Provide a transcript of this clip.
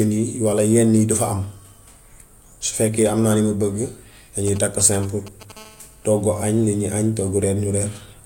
yi walla yenn yi du fa am su fekkee am naa li ma bëgg, dañuy takk seempul; toggu añ nit ñi añ, toggu reer ñu reer